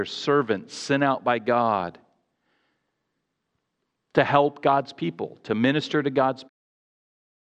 servants sent out by God to help God's people, to minister to God's people. We see this